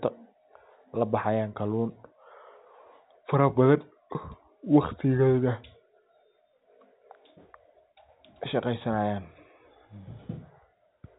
Labahayan kalun faro badan waqtigeda shaqeysanayan .